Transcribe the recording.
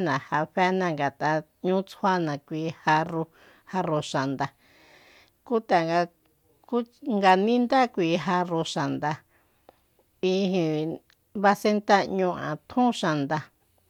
ja fena ngata n'ñú tsjuana kui jarrúu- jarru xanda kú tanga nga nidá kui jarru xanda ijin baset'añu'an tjun xanda